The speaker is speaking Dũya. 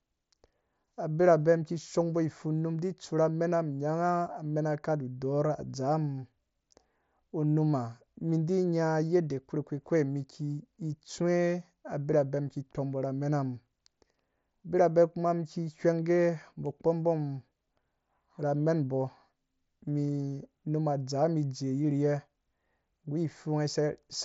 abirabe ki shongbo fu num di tsu ra mena mum nyangha men ka dudɔɔr a dzam numa mi di nya yadda kpukpi miki tsuwe a birabe mum ki kpombo ra mena mum birabe kuma mum ki ghwenge bo kpombo mum ra menbo mi numa dzaa mum tee yirye gu fungha